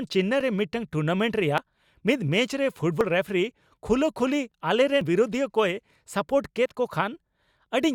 ᱪᱮᱱᱱᱟᱭ ᱨᱮ ᱢᱤᱫᱴᱟᱝ ᱴᱩᱨᱱᱟᱢᱮᱱᱴ ᱨᱮᱭᱟᱜ ᱢᱤᱫ ᱢᱮᱪ ᱨᱮ ᱯᱷᱩᱴᱵᱚᱞ ᱨᱮᱯᱷᱟᱨᱤ ᱠᱷᱩᱞᱟᱹᱠᱷᱩᱞᱤ ᱟᱞᱮᱨᱮᱱ ᱵᱤᱨᱩᱫᱷᱤᱭᱟᱹ ᱠᱚᱭ ᱥᱟᱯᱳᱨᱴ ᱠᱮᱫ ᱠᱚ ᱠᱷᱟᱱ ᱟᱹᱰᱤᱧ